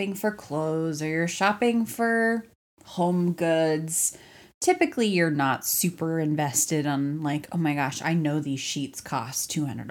for clothes or you're shopping for home goods, typically you're not super invested on like, oh my gosh, I know these sheets cost $200